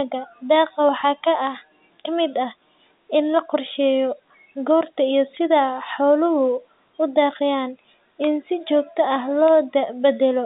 deeqa waxa kamid ah in la qorsheeyo gorta iyo sida xooluhu udaaqayan, in si jogto ah loo dal badalo